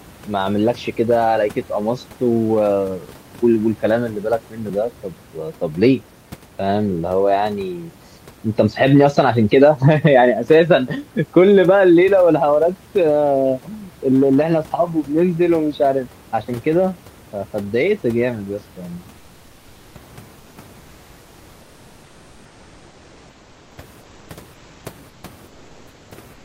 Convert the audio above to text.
ما اعملكش كده الاقيك اتقمصت و... وال- والكلام اللي بالك منه ده طب طب ليه فاهم اللي هو يعني انت مصاحبني اصلا عشان كده يعني اساسا كل بقى الليله والحوارات آه، اللي اللي احنا اصحاب وبننزل ومش عارف عشان كده ف- فاتضايقت جامد يا اسطى والله.